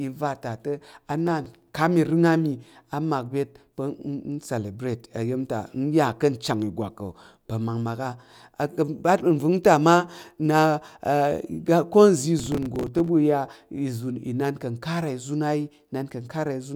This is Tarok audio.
iva̱ ta te ana uka̱m irəng á mi a mak mbyet pa̱ celebrate ayam ta u ya ka̱ nchang ìgwak ka̱ pa̱ makmak a nva̱ ta mma na ko nza̱ nggo te ɓa ya inan ka̱ kara izun a yi na nkakara izun